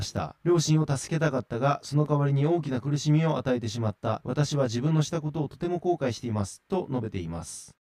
した両親を助けたかったがその代わりに大きな苦しみを与えてしまった私は自分のしたことをとても後悔していますと述べています